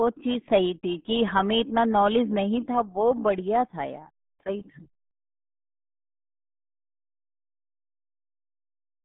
वो चीज सही थी कि हमें इतना नॉलेज नहीं था वो बढ़िया था यार सही था